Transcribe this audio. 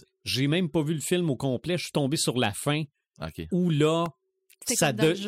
j'ai, même pas vu le film au complet. Je suis tombé sur la fin. Où là, ça,